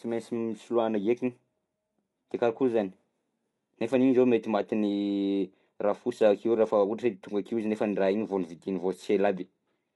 sy mainsy soloana ndraika i,ny de karakôry zany? Nefany iny zao mety matin'ny rafosy zaho akeo rehefa ohatra hoe tonga akeo izy nefany raha igny vao nividiany vao tsy ela aby.